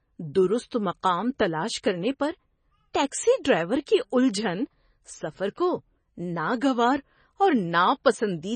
درست مقام تلاش کرنے پر ٹیکسی ڈرائیور کی الجھن سفر کو ناگوار اور ناپسندیدہ